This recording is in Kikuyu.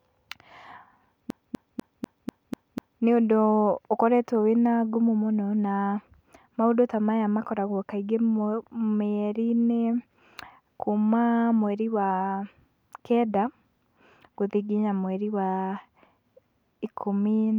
, ni ũndũ ũkoretwo na ngumo mũno na maũndũ ta maya makoragwo kaingĩ mieri-ini kuuma mweri wa kenda gũthii nginya mweri wa ikũmi